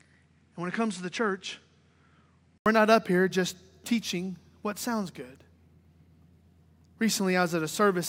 when it comes to the church, we're not up here just teaching what sounds good. Recently, I was at a service